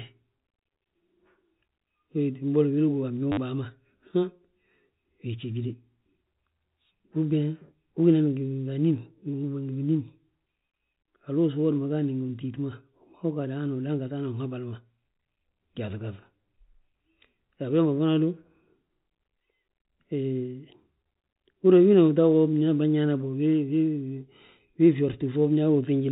we weeti mbolo wili woo a bñuugim baa ma, han wii jjéji de. Uben wo gí nan ngi, uben ngi binín, aluusu uwodi ma ugaadni ngi untíiti ma. Wi maa wi ugaadu hanu udan gaŧa hana a wu habal ma, gyaaŧu gaŧu. Yaa we ma fana du, hee, hina gita go bânyaa bo, wii, wi fyorti fo, wini binyaa bo uŧinjili